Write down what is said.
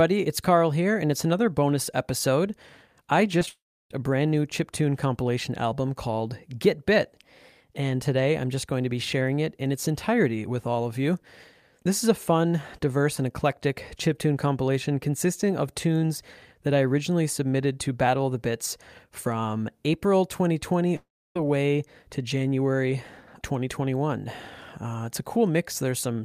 it's Carl here, and it's another bonus episode. I just a brand new chiptune compilation album called Get Bit, and today I'm just going to be sharing it in its entirety with all of you. This is a fun, diverse, and eclectic chiptune compilation consisting of tunes that I originally submitted to Battle of the Bits from April 2020 the way to January 2021. Uh, it's a cool mix. There's some